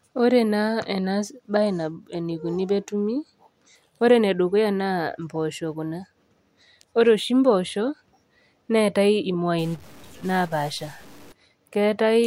Ore naa ena baye eneikuni pee etumi, ore ene dukuya naa impoosho kuna, ore oshi impoosho, neatai imwain napaasha, keatai